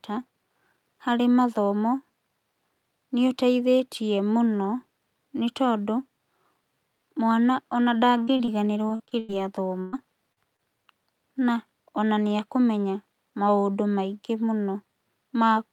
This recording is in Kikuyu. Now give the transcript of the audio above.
harĩ mathomo nĩũteithĩtie mũno nĩtondũ mwana ona ndangĩriganĩrwo kĩrĩa athoma, na ona nĩakũmenya maũndũ maingĩ mũno ma